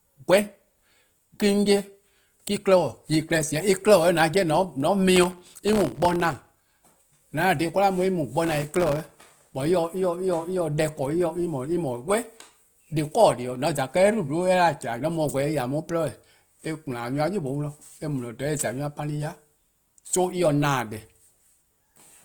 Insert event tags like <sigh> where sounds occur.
'gweh me-: 'on 'ye :en 'klehbor. Jorwor :yeh :en se :ao' en 'klehbor, an 'jeh :mor :on kpon-ih 'dih en mu :on bo :na, :mor :on 'da dha :daa 'an mu 'o en mu :on bo :na en 'klehbor, but <hesitation> en se deh :korn <hesitation> en :mor deh+ 'kor dih 'o. :mor :on :za 'kehbeh' dubu' :bhluun' :mor :chla :i :mor eh 'si-dih :mor :on mu 'o pobo-' :yee' eh :hya problem. eh mu nmu nyor-a 'yu 'nor, eh mu :dha 'sluh eh :za nyor-a pani yai'. So en se :na-dih-deh:+.